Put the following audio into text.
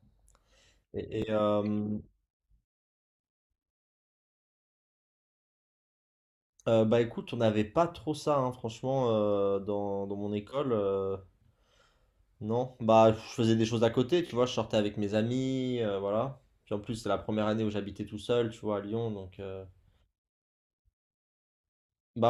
Et, euh, euh, bah écoute, on n'avait pas trop ça, hein, franchement, euh, dans, dans mon école. euh, non, bah je faisais des choses à côté, tu vois, je sortais avec mes amis, euh, voilà. Puis en plus, c'est la première année où j'habitais tout seul, tu vois, à Lyon, donc... euh, Bah